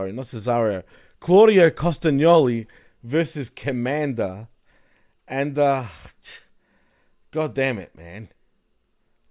not Cesaro, Claudio Castagnoli versus Kommander, and uh, God damn it, man!